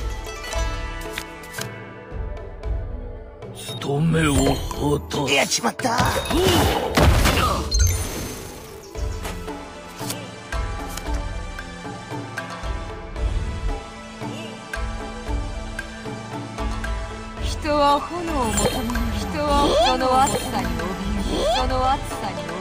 りゃちまった。人は炎を求めながらその暑さに怯えます